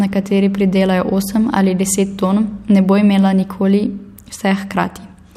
na kateri pridelajo osem ali deset ton, ne bo imela nikoli vseh hkrati.